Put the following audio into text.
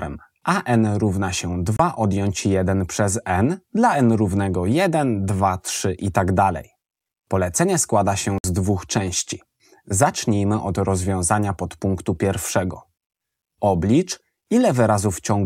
AN równa się 2 odjąć 1 przez N dla N równego 1, 2, 3 itd. Polecenie składa się z dwóch części. Zacznijmy od rozwiązania podpunktu pierwszego. Oblicz ile wyrazów ciągu